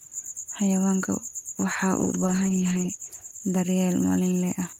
Xayawaanku waxay u baahan yihiin daryeel maalinle ah.